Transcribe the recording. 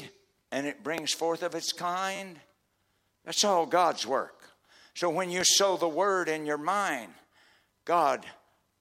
and it brings forth of its kind? That's all God's work. So when you sow the word in your mind, God,